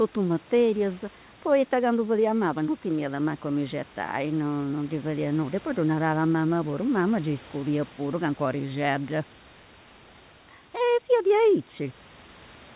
totus i' materias, poita candu fadia a mala non timiat mancu a mi certai, no non ndi fadiat nudda e poi ddu narat a mama puru e mama gei scudiat puru cancu orixedda. e fia diaicci.